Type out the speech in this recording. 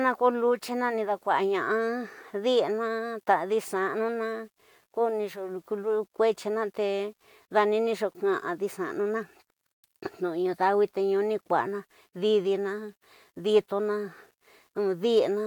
ko lutyi nida kua'ña di'ina, ti dixa'anuna ko nixo kutyina te dani ni xoo ka'a di xanuna tnu ñu dawi, te nu ni kuenaa didina, tnu ko ditina,